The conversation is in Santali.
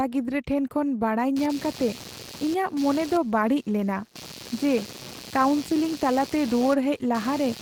ᱜᱤᱫᱽᱨᱟᱹ ᱴᱷᱮᱱ ᱠᱷᱚᱱ ᱵᱟᱰᱟᱭ ᱧᱟᱢ ᱠᱟᱛᱮ ᱤᱧᱟᱹᱜ ᱢᱚᱱᱮ ᱫᱚ ᱵᱟᱹᱲᱤᱡ ᱞᱮᱱᱟ ᱡᱮ ᱠᱟᱣᱩᱱᱥᱮᱞᱤᱝ ᱛᱟᱞᱟᱛᱮ ᱨᱩᱣᱟᱹᱲ ᱦᱮᱡ ᱞᱟᱦᱟᱨᱮ